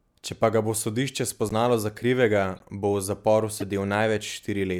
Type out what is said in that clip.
Če pa ga bo sodišče spoznalo za krivega, bo v zaporu sedel največ štiri